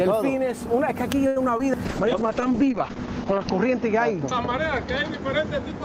delfines, una, es que aquí hay una vida marítima tan viva con las corrientes que hay. mareas, que hay diferentes tipos